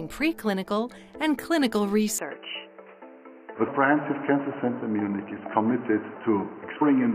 preclinical and clinical research. The Comprehensive Cancer Center Munich is committed to exploring and